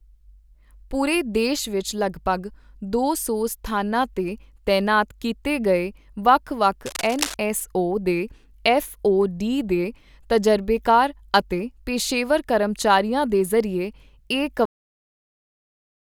ਪੂਰੇ ਦੇਸ਼ ਵਿੱਚ ਲਗਭਗ ਦੋ ਸੌ ਸਥਾਨਾਂ ਤੇ ਤੈਨਾਤ ਕੀਤੇ ਗਏ ਵੱਖ-ਵੱਖ ਐੱਨ ਐੱਸ ਓ ਦੇ ਐੱਫ਼ ਓ ਡੀ ਦੇ ਤਜ਼ਰਬੇਕਾਰ ਅਤੇ ਪੇਸ਼ੇਵਰ ਕਰਮਚਾਰੀਆਂ ਦੇ ਜ਼ਰੀਏ ਇਹ ਗਈ।